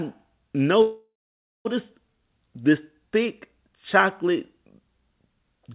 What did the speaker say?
noticed this thick chocolate